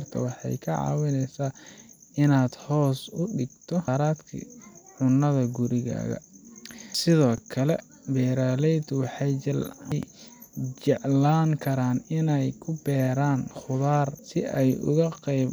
waxay kaa caawineysaa inaad hoos u dhigto kharashaadka cunada ee gurigaaga. Sidoo kale, beeraleydu waxay jeclaan karaan inay ku beeraan khudaar si ay uga qayb